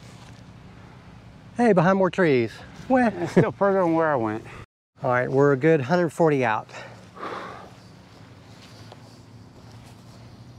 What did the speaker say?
Hey, behind more trees. Well, it's still further than where I went. All right, we're a good 140 out.